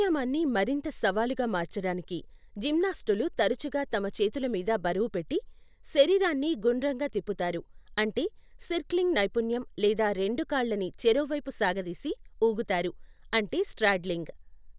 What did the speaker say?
వ్యాయామాన్ని మరింత సవాలుగా మార్చడానికి, జిమ్నాస్టులు తరచుగా తమ చేతుల మీద బరువు పెట్టి, శరీరాన్ని గుండ్రంగా తిప్పుతారు అంటే సిర్క్లింగ్ నైపుణ్యం లేదా రెండు కాళ్ళని చెరోవైపు సాగదీసి ఊగుతారు అంటే స్ట్రాడ్లింగ్ .